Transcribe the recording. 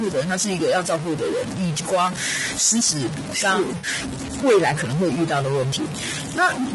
顾的人他是一个要照顾的人，有一瓜食指刚未来可能会遇到的问题，那